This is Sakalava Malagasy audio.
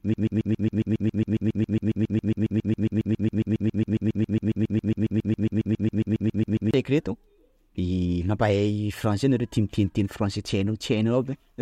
tsaiky reto mampahay frantsay nareo tia miteniteny français tsy hainao tsy hainao aby hoe: